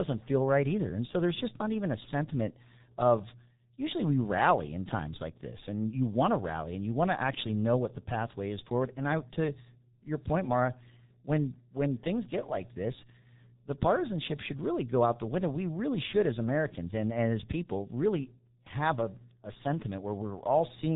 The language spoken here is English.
doesn't feel right either. And so there's just not even a sentiment of – usually we rally in times like this and you want to rally and you want to actually know what the pathway is forward and i to your point maura when when things get like this the partisanship should really go out the window we really should as americans and, and as people really have a, a sentiment where we're all seeing